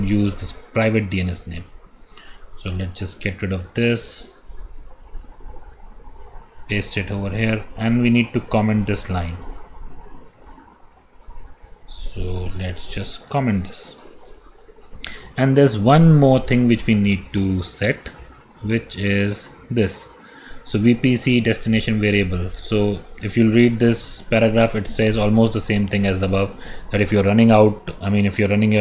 use this private dns name so let's just get rid of this paste it over here and we need to comment this line so let's just comment this and there's one more thing which we need to set which is this so VPC destination variable so if you read this paragraph it says almost the same thing as above that if you're running out I mean if you're running your